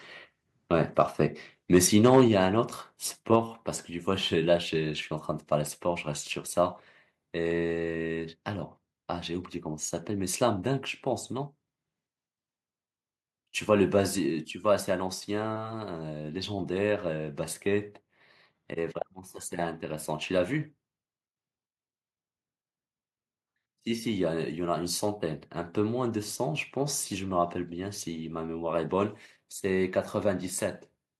Ouais, parfait. Mais sinon, il y a un autre sport, parce que tu vois, je, là, je, je suis en train de parler sport, je reste sur ça. Et alors, ah, j'ai oublié comment ça s'appelle, mais Slam Dunk, je pense, non? Tu vois, le basi- tu vois, c'est un ancien, euh, légendaire, euh, basket. Et vraiment, ça, c'est intéressant. Tu l'as vu? Si, si, il y, a- il y en a une centaine. Un peu moins de 100 je pense, si je me rappelle bien, si ma mémoire est bonne. C'est quatre-vingt-dix-sept